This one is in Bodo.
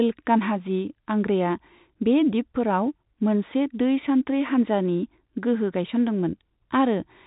कान्हा'जी आंग्रेया बे दिपफोराव मोनसे दै सान्थ्रि हानजानि गोहो गायसनदोंमोन आरो